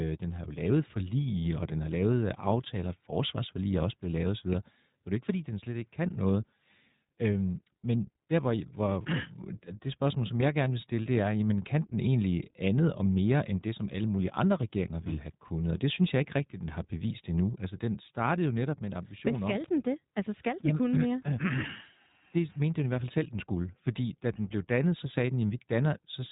den har jo lavet forlig, og den har lavet øh, aftaler, forsvarsforlig er også blevet lavet osv. Så det er jo ikke fordi, den slet ikke kan noget. Øhm, men der, hvor, hvor det spørgsmål, som jeg gerne vil stille, det er, jamen kan den egentlig andet og mere end det, som alle mulige andre regeringer ville have kunnet? Og det synes jeg ikke rigtigt, den har bevist endnu. Altså den startede jo netop med en ambition om... Men skal om, den det? Altså skal den jamen, kunne mere? det mente den i hvert fald selv, den skulle. Fordi da den blev dannet, så sagde, den, jamen, vi danner, så